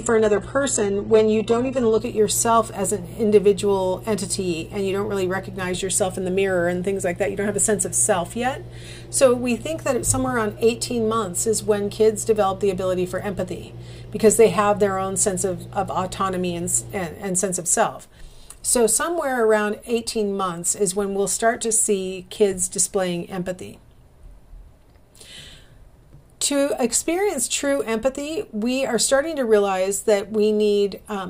for another person when you don't even look at yourself as an individual entity and you don't really recognize yourself in the mirror and things like that. You don't have a sense of self yet. So we think that somewhere around 18 months is when kids develop the ability for empathy because they have their own sense of, of autonomy and, and, and sense of self. So somewhere around 18 months is when we'll start to see kids displaying empathy. To experience true empathy, we are starting to realize that we need um,